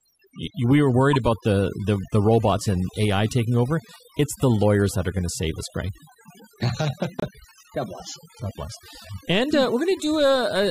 Y- we were worried about the, the the robots and AI taking over. It's the lawyers that are going to save us, Gray. God bless. God bless. And uh, we're going to do a, a,